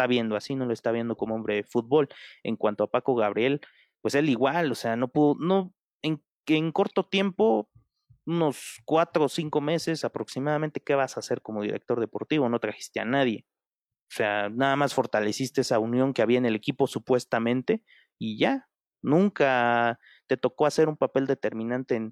viendo así, no lo está viendo como hombre de fútbol. En cuanto a Paco Gabriel, pues él igual, o sea, no pudo, no, en, en corto tiempo, unos cuatro o cinco meses aproximadamente, ¿qué vas a hacer como director deportivo? No trajiste a nadie. O sea, nada más fortaleciste esa unión que había en el equipo supuestamente y ya, nunca te tocó hacer un papel determinante en,